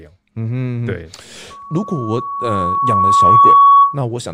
量。嗯，哼，对。如果我呃养了小鬼，那我想